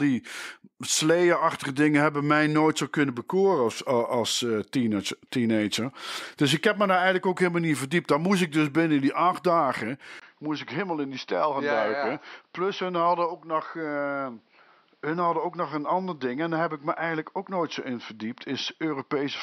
die sleeënachtige dingen hebben mij nooit zo kunnen bekoren als, eh, als eh, teenager, Dus ik heb me daar eigenlijk ook helemaal niet verdiept. Dan moest ik dus binnen die acht dagen, moest ik helemaal in die stijl gaan duiken. Plus hun hadden ook nog... Eh, hun hadden ook nog een ander ding, en daar heb ik me eigenlijk ook nooit zo in verdiept, is Europese